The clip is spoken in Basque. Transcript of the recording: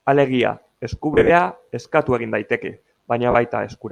Alegia, eskubidea eskatu egin daiteke, baina baita eskuratu,